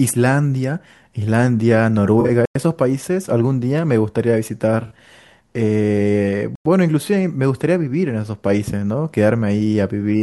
Islandia, Islandia, Noruega. Esos países algún día me gustaría visitar. Eh, bueno, inclusive me gustaría vivir en esos países, ¿no? Quedarme ahí a vivir.